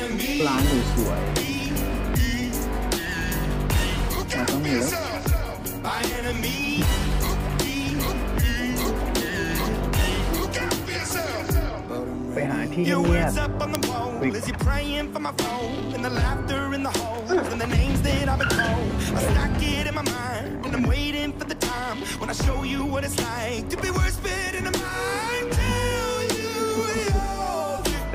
ไปหาที่เงียบคุย Is praying for my phone? And the laughter in the and the names that I've been I stack it in my mind, and I'm waiting for the time when I show you what it's like to be worse fit in mind. Tell you